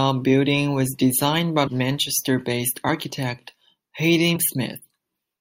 building was designed by the Manchester-based architect, Haydyn Smith.